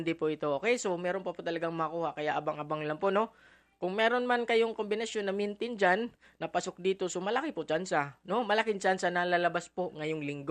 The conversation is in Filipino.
po ito. Okay? So, meron pa po talagang makuha. Kaya abang-abang lang po no. Kung meron man kayong kombinasyon na mintin dyan, napasok dito, so malaki po tsansa, no? Malaking tsansa na lalabas po ngayong linggo,